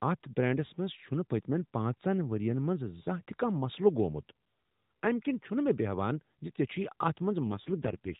اتھ برانٛڈس منٛز چھ نہٕ پٔتۍمین پانٛژن ؤرین منٛز زانٛہہ تہ کانٛہہ مسلہٕ گوٚمت، امہ کنۍ چھنہٕ مےٚ بیہوان زِ ژےٚ چھُے اتھ منٛز مسلہٕ درپیش